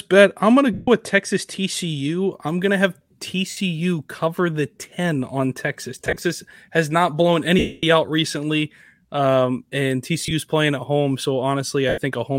bet, I'm gonna with Texas TCU. I'm gonna have TCU cover the 10 on Texas. Texas has not blown anybody out recently. Um, and TCU's playing at home, so honestly, I think a